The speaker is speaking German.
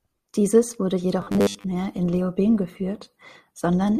Dieses wurde jedoch nicht mehr in Leoben geführt, sondern